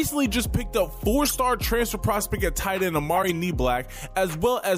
recently just picked up four star transfer prospect at tight end Amari Niblack, as well as